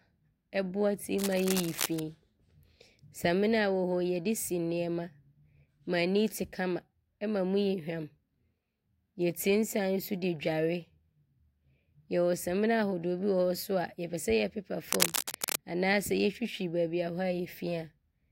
ɔboa tim ma yɛ yɛyi fii. Saminaa wɔ hɔ yi, yɛde si nnoɔma ma ani te kama ma mu yɛ hwam. Yɛtim sane so de dware. Yɛwɔ saminaa ahodoɔ bi wɔ hɔ so a yɛpɛ sɛ yɛpepa fam anaasɛ yɛtwitwi baabi a hɔ ayɛ fii a,